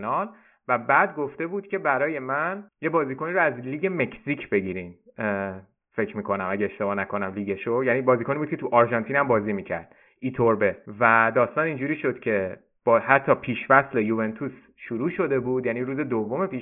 و بعد گفته بود که برای من یه بازیکنی رو از لیگ مکزیک بگیرین فکر میکنم اگه اشتباه نکنم لیگشو یعنی بازیکنی بود که تو آرژانتین هم بازی میکرد ایتوربه و داستان اینجوری شد که با حتی پیشفصل یوونتوس شروع شده بود یعنی روز دوم